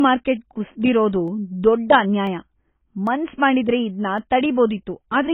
Market ಕುಸ್ದಿರೋದು ದೊಡ್ಡ್‌ ಅನ್ಯಾಯ! ಮನ್ಸ್‌ ಮಾಡಿದ್ರೆ ಇದ್ನ ತಡೀಬೋದಿತ್ತು, ಆದ್ರೆ